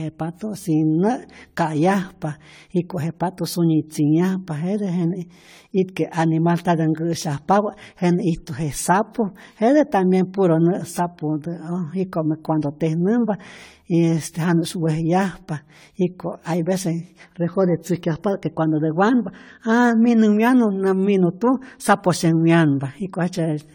je patu' sin nä' ka'yajpa, jiko' je patu sunyi tzinhyajpa jete jenä ij, itke' animal ntatä nkä'syajpapä, jenä ijtu je sapo jete tambien puro nä', jiko'me cuando tejnämpa y este janu'sy wejyajpa, jiko hay vece rejodetzäjkyajpatä que cuandodä wanpa, aj mij nä wyanu näm minu tuj saposyem wyanpa, jiko jejtzye